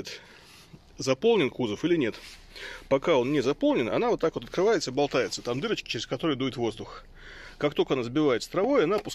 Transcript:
заполнен кузов или нет. Пока он не заполнен, она вот так вот открывается, болтается. Там дырочки, через которые дует воздух. Как только она сбивается травой, она